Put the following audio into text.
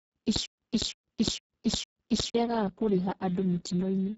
nĩiregaga kũrĩha andũ mũtinoinĩ